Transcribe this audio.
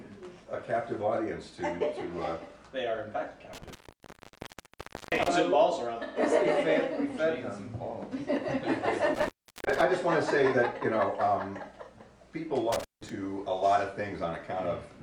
a captive audience to, to uh, They are in fact captive. and balls around we fed them I- just want to say that, you know, um, people luck into a lot of things on account of